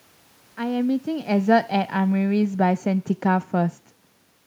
I am meeting Ezzard at Amaris By Santika first